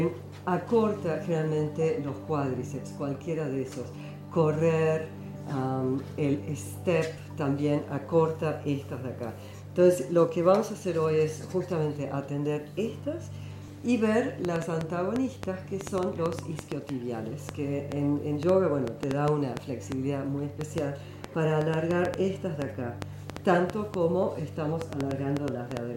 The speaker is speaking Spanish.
acorta generalmente los cuádriceps, cualquiera de esos. Correr, el step también acorta estas de acá. Entonces, lo que vamos a hacer hoy es justamente atender estas y ver las antagonistas que son los isquiotibiales, que en, yoga, bueno, te da una flexibilidad muy especial para alargar estas de acá, tanto como estamos alargando las de